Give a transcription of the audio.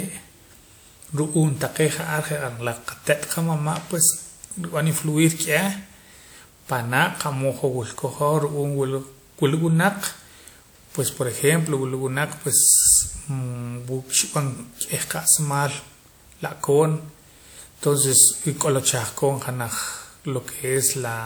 ru'uum taqee' ja'ar je' la qate't qamama' pues nrib'an influir k'eh panaa' qa'mood hoj wilkooj hoj ru'uum wula wula winaq pues por ejemplo wula wunaq pues xub'an k'eh qa'sa maal la'koon tonces nrik'uluchaj koon janaj lo ke es laa